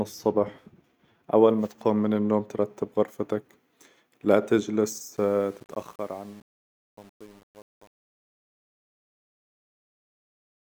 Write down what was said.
الصبح أول ما تقوم من النوم ترتب غرفتك، لا تجلس تتأخر عن تنظيم الغرفة وهكذا.